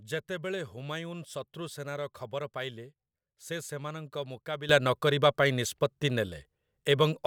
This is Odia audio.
ଯେତେବେଳେ ହୁମାୟୁନ୍ ଶତ୍ରୁ ସେନାର ଖବର ପାଇଲେ, ସେ ସେମାନଙ୍କ ମୁକାବିଲା ନ କରିବାପାଇଁ ନିଷ୍ପତ୍ତି ନେଲେ ଏବଂ